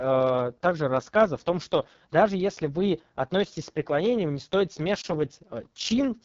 э, также рассказа, в том, что даже если вы относитесь с преклонением, не стоит смешивать э, чин,